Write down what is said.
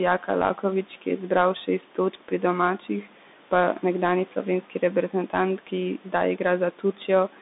Jaka Laković, ki je zbral šest točk, pri domačih pa nekdanji slovenski reprezentant, ki zdaj igra za Turčijo,